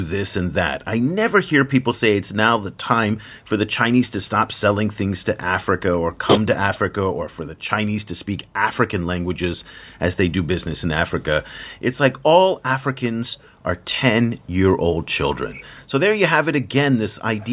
this and that? I never hear people say it's now the time for the Chinese to stop selling things to Africa or come to Africa or for the Chinese to speak African languages as they do business in Africa. It's like all Africans are 10 year old children. So there you have it again this idea